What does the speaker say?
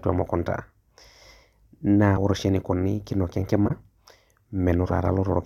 emukunda, ore oshi enikuni na kinoki enkima menoto ta lotorok